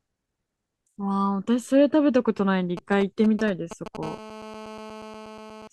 い。わあ、私それ食べたことないんで、一回行ってみたいです、そこ。